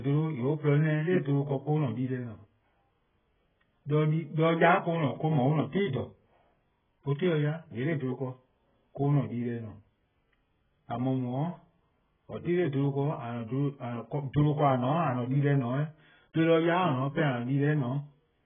dholo-' :yee' or :porluh-a neneh 'de dih 'nor 'bluhbor: 'nor or-a'a: di-deh :ne. 'de yai' 'de :wor no or-a'a: 'ti dha. or 'ti 'de yai' :yee' 'nor 'bluhbor: 'de or-a'a: dii-deh :ne. :a mor :or ti-a dha 'bluhba ken, dha 'bluhba ken :a ti-a :a-a'a: dii-deh+ :ne :daa 'weh, 'de 'de yai' :dao' :a-a'a: dii-deh :ne 'de.